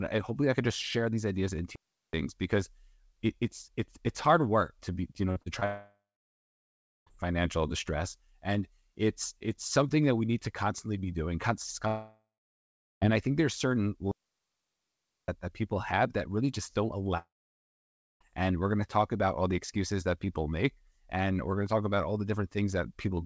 I, hopefully, I could just share these ideas and teach things because it, it's it's it's hard work to be you know to try financial distress, and it's it's something that we need to constantly be doing, constantly And I think there's certain limiting that people have that really just don't allow And we're going to talk about all the excuses that people make, and we're going to talk about all the different things that people